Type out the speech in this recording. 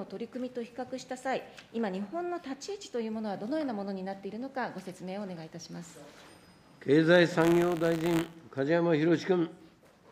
の取り組みと比較した際、今、日本の立ち位置というものはどのようなものになっているのか、ご説明をお願いいたします。経済産業大臣、梶山宏君。